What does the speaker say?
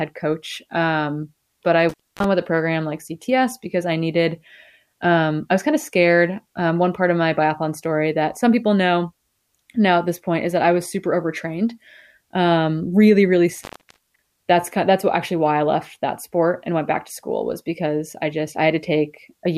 head coach. Um, but I on with a program like CTS because I needed. Um, I was kind of scared. Um, one part of my biathlon story that some people know now at this point is that I was super overtrained, um, really, really that's kind of, that's what actually why I left that sport and went back to school was because I just I had to take a